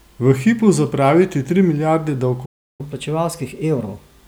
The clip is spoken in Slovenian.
V hipu zapraviti tri milijarde davkoplačevalskih evrov?